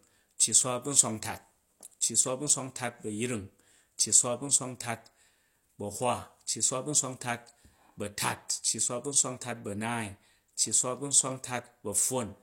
cci swa bu̱ nswak ntat, cci swa bu̱ nswak tat bu̱ ayring, cci swa bu̱ nswak ntat bu̱ a̱hwa, cci swa bu̱ nswak ntat bu̱ a̱tat, cci swa bu̱ nswak ntat bu̱ a̱naai, cci swa bu̱ nswak ntat bu̱ apffon,